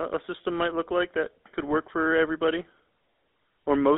a system might look like that could work for everybody? Or most